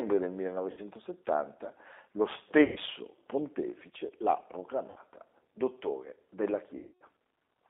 del 1970 lo stesso pontefice l'ha proclamata dottore della Chiesa.